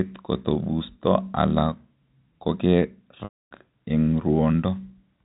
kotobusto ala kokerak eng ruondo